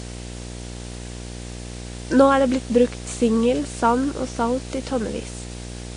Nå er det blitt brukt singel, sand og salt i tonnevis.